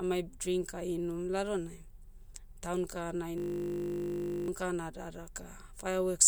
amai drink ainum lalonai, town kahanai town kahana da daka, fireworks